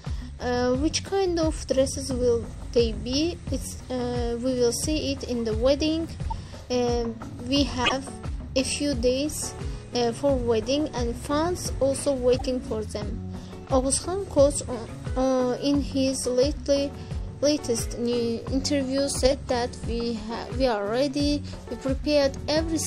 uh, which kind of dresses will they be it's uh, we will see it in the wedding uh, we have a few days uh, for wedding and fans also waiting for them August Khan quotes uh, uh, in his lately latest new interview said that we we are ready we prepared everything